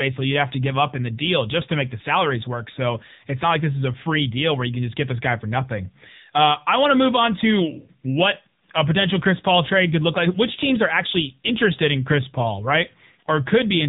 basically you'd have to give up in the deal just to make the salaries work. So it's not like this is a free deal where you can just get this guy for nothing. Uh, I want to move on to what a potential Chris Paul trade could look like. Which teams are actually interested in Chris Paul, right? Or could be